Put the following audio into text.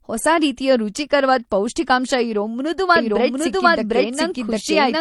ಹೊಸ ರೀತಿಯ ರುಚಿಕರ್ವಾದ ಪೌಷ್ಠಿಕಾಂಶ ಇರೋ ಮೃದುವಾದ್ ಬ್ರೆಡ್ ಸಿಕ್ಕಿದಕ್ಕೆ ನಂಗ್ ಖುಷಿ ಆಯ್ತು.